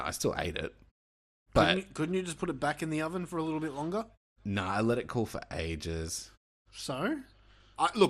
I still ate it. But couldn't you, couldn't you just put it back in the oven for a little bit longer? No, I let it cool for ages. So, I, look,